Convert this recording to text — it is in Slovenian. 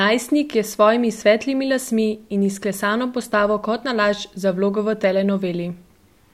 Najstnik je s svojimi svetlimi lasmi in izklesano postavo kot nalašč za vlogo v telenoveli.